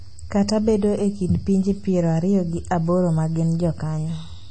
kata bedo e kind pinje piero ariyo gi aboro ma gin jokanyo.